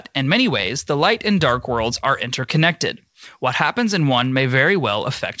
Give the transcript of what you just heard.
in many ways, the light and dark worlds are interconnected. What happens in one may very well affect